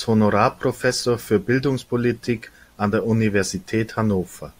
Honorarprofessor für Bildungspolitik an der Universität Hannover.